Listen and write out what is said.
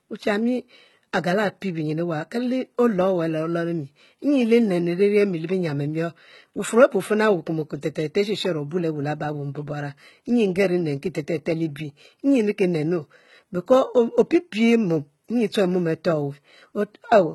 wuchami agabelpie binyin ewa akel olo acwa alole mi, nyi lenem li rie mi le binyiam e'mior, wufuor awu fina te le le nshero obuel awo mbora nyi ngen nenki tevte te libi nyi nriki nenu, opie pie mom nyi the mom afiki yuonue,